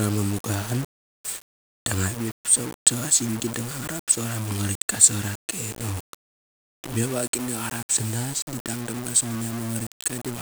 ama muga qan. Dangua met ba savuk sa gua sin-gi da ngua ram saqarak ama ngaretka sa qarak e nong Dame vagini qarap sanas di dang dam ga samani ama ngarat ka da